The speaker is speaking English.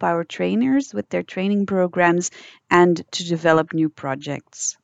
our trainers with their training programs and to develop new projects.